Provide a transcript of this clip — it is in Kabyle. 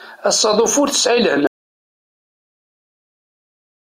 Asaḍuf ur tesεi lehna,